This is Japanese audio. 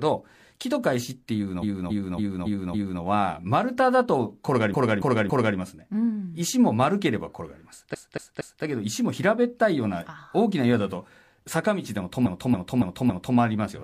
ど、木とか石っていうのは丸太だと転がりますね。うん、石も丸ければ転がります。だけど石も平べったいような大きな岩だと坂道でも止まりますよ